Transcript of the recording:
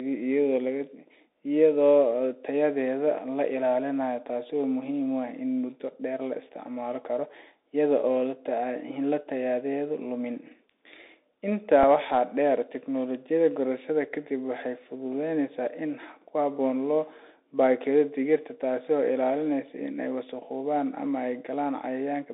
kaydiyo iyadoo tayadeeda la ilaalinayo, taas oo muhiim u ah in muddo dheer la isticmaali karo iyada oo aan tayadeedu lumin. Intaa waxaa dheer, tiknolojiyada gurashada kadib waxay fududeysaa in si habboon loo baakadeeyo digirta, taasoo ka ilaalinaysa in ay wasakhoobaan ama ay galaan cayayaanka